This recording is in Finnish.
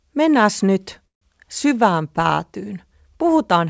mennäs nyt syvään päätyyn. Puhutaan